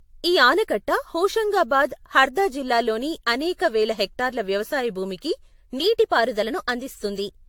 ఈ ఆనకట్ట హోషంగాబాద్, హర్దా జిల్లాల్లోని అనేక వేల హెక్టార్ల వ్యవసాయ భూమికి నీటిపారుదలను అందిస్తుంది.